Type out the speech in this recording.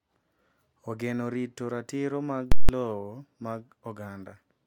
ogeno rito ratiro mag lowo mag oganda